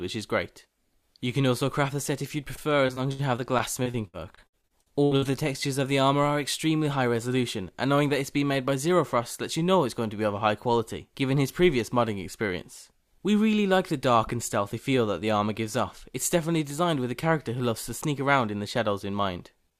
which is great. You can also craft the set if you'd prefer as long as you have the glass smithing perk. All of the textures of the armour are extremely high resolution, and knowing that it's been made by Zero lets you know it's going to be of a high quality, given his previous modding experience. We really like the dark and stealthy feel that the armour gives off, it's definitely designed with a character who loves to sneak around in the shadows in mind